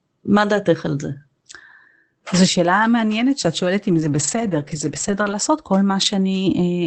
מה דעתך על זה? זו שאלה מעניינת שאת שואלת אם זה בסדר, כי זה בסדר לעשות כל מה שאני